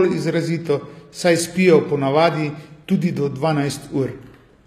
bolj izrazito, saj spijo ponavadi tudi do dvanajst ur.